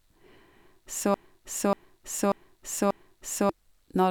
Så